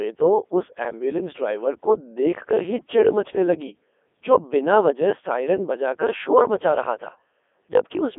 तो उस ambulance driver को देखकर ही चिढ़ मचने लगी जो बिना वजह साइरन बजाकर शोर मचा रहा था, जबकि उसमें